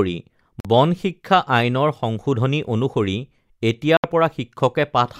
বন শিক্ষা আইনৰ সংশোধনী অনুসৰি এতিয়াৰ পৰা শিক্ষকে